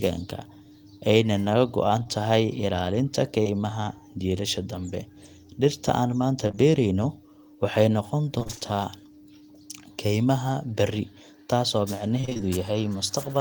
deegaanka, ayna naga go’an tahay ilaalinta kaymaha jiilasha danbe. Dhirta aan maanta beerayno waxay noqon doonaan kaymaha berri, taasoo micnaheedu yahay mustaqbal